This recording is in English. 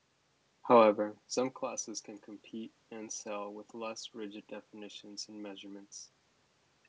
However, some classes can compete and sail with less rigid definitions and measurements.